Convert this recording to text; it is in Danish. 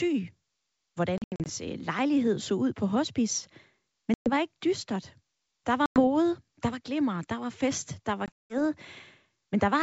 syg, hvordan hendes øh, lejlighed så ud på hospice. Men var ikke dystert. Der var mode, der var glimmer, der var fest, der var glæde. Men der var